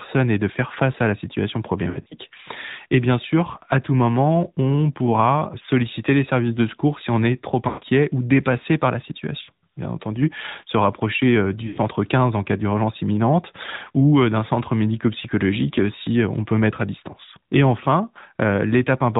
personne et de faire face à la situation problématique. Et bien sûr, à tout moment, on pourra solliciter les services de secours si on est trop inquiet ou dépassé par la situation bien entendu, se rapprocher euh, du centre 15 en cas d'urgence imminente ou euh, d'un centre médico-psychologique euh, si on peut mettre à distance. Et enfin, l'étape